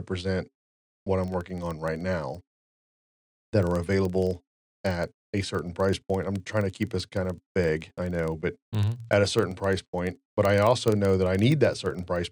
represent what I'm working on right now that are available at a certain price point. I'm trying to keep this kind of big, I know, but mm-hmm. at a certain price point. But I also know that I need that certain price